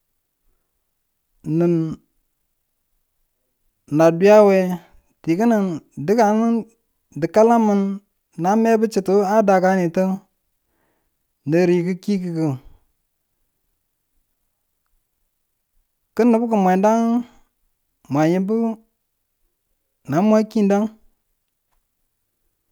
nin nan na duyawe ti̱kini dukanu dikaleng mun nan bebu chutu nan dakanitu nire ki̱ kikiku, ki̱ nibu ki̱ mwedang mwa yinbu nan mwan kindang,